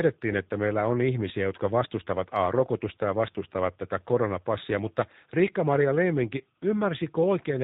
tiedettiin, että meillä on ihmisiä, jotka vastustavat A-rokotusta ja vastustavat tätä koronapassia, mutta Riikka-Maria Lemmenki, ymmärsikö oikein,